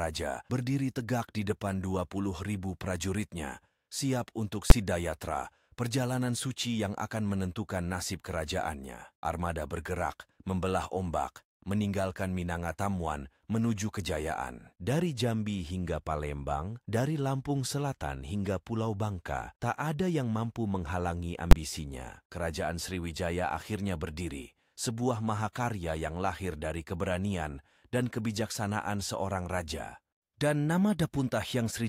maharaja berdiri tegak di depan 20 ribu prajuritnya, siap untuk Sidayatra, perjalanan suci yang akan menentukan nasib kerajaannya. Armada bergerak, membelah ombak, meninggalkan Minangatamuan menuju kejayaan. Dari Jambi hingga Palembang, dari Lampung Selatan hingga Pulau Bangka, tak ada yang mampu menghalangi ambisinya. Kerajaan Sriwijaya akhirnya berdiri, sebuah mahakarya yang lahir dari keberanian dan kebijaksanaan seorang raja. Dan nama Dapunta Dapuntah yang